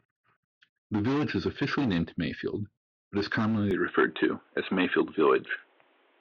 The village is officially named Mayfield, but is commonly referred to as Mayfield Village.